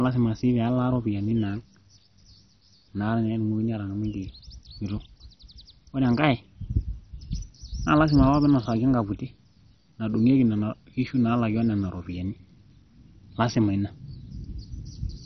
lasima sii pelaa iropiyiani inang inakata naa etumokini atang'amu enkitok ore enkae naa lasima apa piinosaki enkaputi nadung'ieki nana kishu naalaki onena ropiyiani lasima ina[paause].